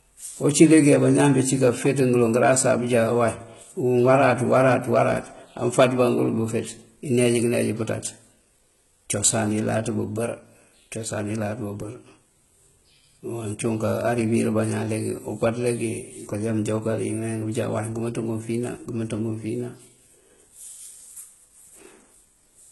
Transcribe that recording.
Awu cí pëjá leegi abañaan cí kafeţ ngëloŋ ngërasa abëjá way waráaţ, waráaţ, waráaţ á mënfeţëbá ngul bëfeţ mëneej këneej pëţaţ. Cosan yëláaţ bëbër cosan yëláaţ bëbër. Waŋ cúun ka ariwir bañaan leegi upaţ leegi ajá mënjá búkal bëjá wumënţëwuŋ finá wumënţëwuŋ finá.